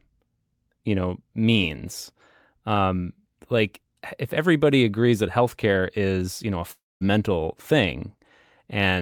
you know, means. Um, like, if everybody agrees that healthcare is, you know, a fundamental thing, and